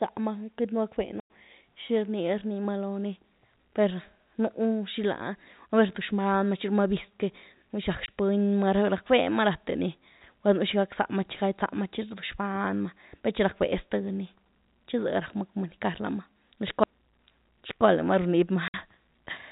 loóhzamaa, queity nú gac' benu xini rnyiémaa loóhni, per nú xilan, nubéz rduax banymaa xi runma biz que nu xirac' xpenymaa, rac'bemaa rate ni, gula nu xi gac' záahmaa, chi gaty záahmaa chi rduax banymaa baichi rac' be zté ni, chi zé rac'maa comunicar lamaa, xcolemaa runibymaa.